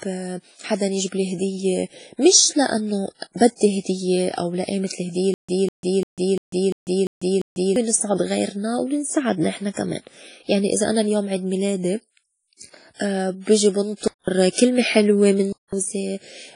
حداً يجبلي هديّة مش لأنّو بدّي هديّة أو لا ئيمة الهديّة نسعد غيرنا وننسعد نحن كمان، يعني إذا أنا اليوم عيد ميلادي بيجي بنطُر كلمة حلوة من جوزي